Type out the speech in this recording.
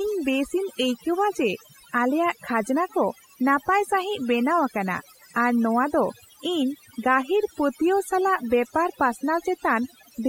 ᱤᱧ ᱵᱮᱥᱤᱧ ᱟᱹᱭᱠᱟᱹᱣᱟ ᱡᱮ ᱟᱞᱮᱭᱟᱜ ᱠᱷᱟᱡᱱᱟ ᱠᱚ ᱱᱟᱯᱟᱭ ᱥᱟᱹᱦᱤᱡ ᱵᱮᱱᱟᱣ ᱟᱠᱟᱱᱟ, ᱟᱨ ᱱᱚᱶᱟᱫᱚ ᱤᱧ ᱜᱟᱹᱦᱤᱨ ᱯᱟᱹᱛᱭᱟᱹᱣ ᱥᱟᱞᱟᱜ ᱵᱮᱯᱟᱨ ᱯᱟᱥᱱᱟᱣ ᱪᱮᱛᱟᱱ